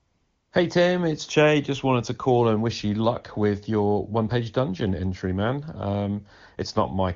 Hey Tim, it's Jay. Just wanted to call and wish you luck with your one page dungeon entry, man. Um, it's not my